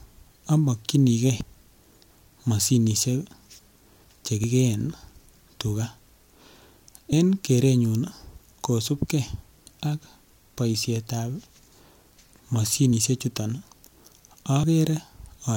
amakyinige mashinisiek Che kigeen tuga en kerenyun kosubge ak boisiet ab mashinisiek chuto agere